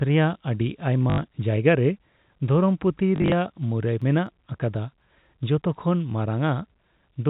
ᱨᱮᱭᱟᱜ ᱟᱹᱰᱤ ᱟᱭᱢᱟ ᱡᱟᱭᱜᱟᱨᱮ ᱫᱷᱚᱨᱚᱢ ᱯᱩᱛᱷᱤ ᱨᱮᱭᱟᱜ ᱢᱩᱨᱟᱹᱭ ᱢᱮᱱᱟᱜ ᱟᱠᱟᱫᱟ, ᱡᱷᱚᱛᱚ ᱠᱷᱚᱱ ᱢᱟᱨᱟᱝᱼᱟᱜ